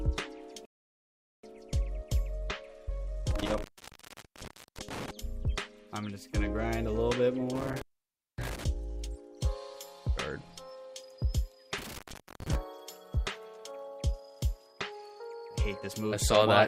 I'm just gonna grind a little bit more. Guard. I hate this move. I saw so that.